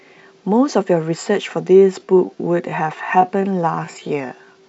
most of your research for this book would have happened last year